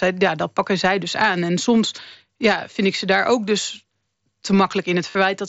zij, ja, dat pakken zij dus aan. En soms ja, vind ik ze daar ook dus te makkelijk in het verwijt dat